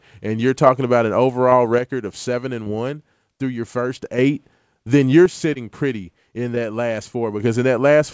and you're talking about an overall record of seven and one through your first eight, then you're sitting pretty in that last four because in that last